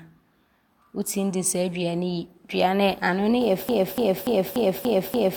wotim de saa dua no yiyi. Dua no, anoo ne yɛ